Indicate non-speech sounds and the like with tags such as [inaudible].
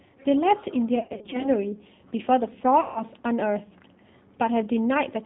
[noise] they left India in January before the fraud was unearthed but have denied the